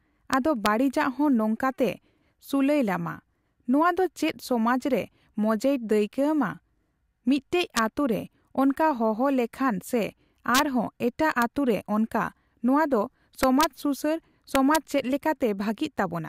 ᱟᱫᱚ ᱵᱟᱹᱲᱤᱡᱟᱜ ᱦᱚᱸ ᱱᱚᱝᱠᱟ ᱛᱮ ᱥᱩᱞᱟᱹᱭᱞᱟᱢᱟ ᱾ ᱱᱚᱣᱟ ᱫᱚ ᱪᱮᱫ ᱥᱚᱢᱟᱡ ᱨᱮ ᱢᱚᱸᱡᱮᱭ ᱫᱟᱹᱭᱠᱟᱹ ᱮᱢᱟ ᱾ ᱢᱤᱫᱴᱮᱡ ᱟᱹᱛᱩ ᱨᱮ ᱚᱱᱠᱟ ᱦᱚᱦᱚ ᱞᱮᱠᱷᱟᱱ ᱥᱮ ᱟᱨᱦᱚᱸ ᱮᱴᱟᱜ ᱟᱹᱛᱩ ᱨᱮ ᱚᱱᱠᱟ, ᱱᱚᱣᱟ ᱫᱚ ᱥᱚᱢᱟᱡ ᱥᱩᱥᱟᱹᱨ, ᱥᱚᱢᱟᱡ ᱪᱮᱫᱞᱮᱠᱟᱛᱮ ᱵᱷᱟᱹᱜᱤᱜ ᱛᱟᱵᱚᱱᱟ?